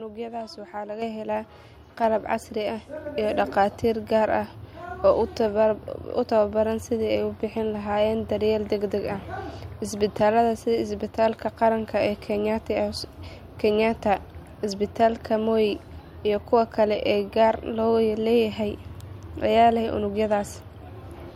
Unugyadaas waxaa laga helaa qalab casri ah iyo dhakhaatiir gaar ah oo u tababaran sidii ay u bixin lahaayeen daryeel degdeg ah. Isbitaallada sida isbitaalka qaranka ee kenyatta, isbitaalka mowoi, iyo kuwa kale ee gaar loo leeyahay ayaa leh unugyadaas.